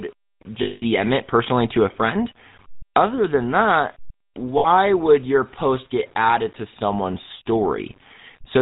just DM it personally to a friend. Other than that, why would your post get added to someone's story? So